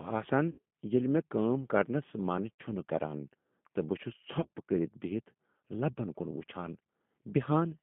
آسان ییلہِ مے٘ كٲم كرنس من چھُنہٕ كران تہٕ بہٕ چھُس ژھوپہٕ كرِتھ بِہِتھ لبن كُن وُچھان بیہان